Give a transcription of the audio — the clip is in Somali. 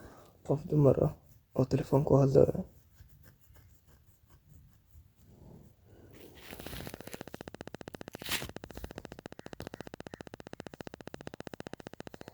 gof dumar eh oo talephone kuxadlayo.